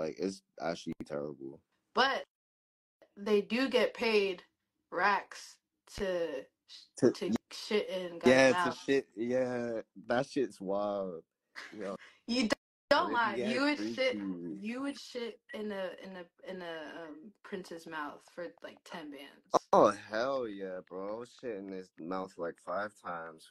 Like it's actually terrible. But they do get paid racks to to, to shit in. Yeah, to shit. Yeah, that shit's wild. Yo. you don't lie. You would shit. You would shit in a in a in a um, prince's mouth for like ten bands. Oh hell yeah, bro! Shit in his mouth like five times